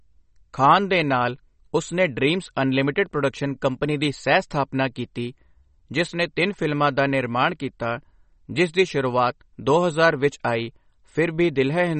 ਖਾਨ ਦੇ ਨਾਲ, ਉਸ ਨੇ ਡ੍ਰੀਮਜ਼ ਅਨਲਿਮਟਿਡ ਪ੍ਰੋਡਕਸ਼ਨ ਕੰਪਨੀ ਦੀ ਸਹਿ ਸਥਾਪਨਾ ਕੀਤੀ, ਜਿਸ ਨੇ ਤਿੰਨ ਫਿਲਮਾਂ ਦਾ ਨਿਰਮਾਣ ਕੀਤਾ, ਜਿਸ ਦੀ ਸ਼ੁਰੂਆਤ ਦੋ ਹਜ਼ਾਰ ਵਿੱਚ ਆਈ ਫਿਰ ਭੀ ਦਿਲ ਹੈ